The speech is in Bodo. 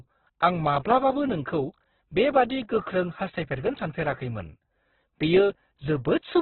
आं माब्लाबाबो नोंखौ बेबादि गोख्रों हासथायफेरगोन सानफेराखैमोन । बेयो जोबोद